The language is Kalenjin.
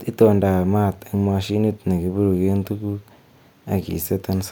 itondaab maat en mashinit nekipurgeen tuguk ak iseten